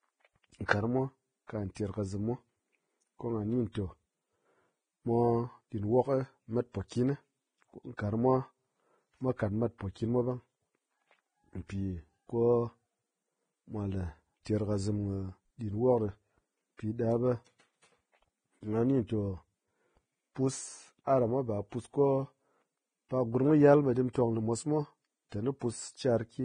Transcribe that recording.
nkarangmwa kɨ'a terkɨzim mwa kɨ ngha ni te mo- ɗin wok mat pokini, nkarang mwa matpokin mwa ɓang pi ko-o mwa la terkɨzim kɨ ɗinwok ɗi piɗa ɓe ngha ni to-o pus'aɗamwa ba pus ko-o pak gurum kɨ yal ɓe dim tong lumosmwa tani pus charke,